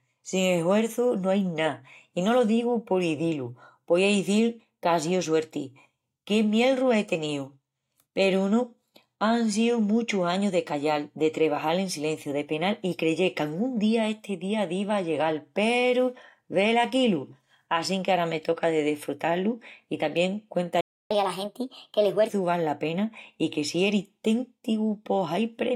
Sin eshuerçu no ai ná. I no lo digu por izí-lu. Poía izil qu'á síu suerti, que qué mielru ei teníu. Peru no, án síu muchus añus de callal, de trebajal en silenciu, de penal i creyel qu'angún día este día diva a llegal peru velaquí-lu! Assinque ara me toca de desfrutá-lu i tamién cuentá-li ala genti que l'eshuerçu val la pena i que si eris téntigu pos ai